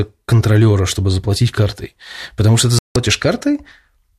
контролера, чтобы заплатить картой. Потому что ты заплатишь картой,